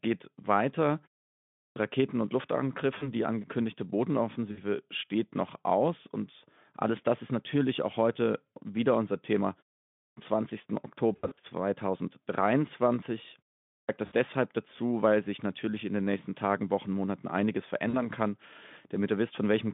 geht weiter mit Raketen und Luftangriffen. Die angekündigte Bodenoffensive steht noch aus und alles das ist natürlich auch heute wieder unser Thema am 20. Oktober 2023. sage das deshalb dazu, weil sich natürlich in den nächsten Tagen, Wochen, Monaten einiges verändern kann, damit ihr wisst, von welchem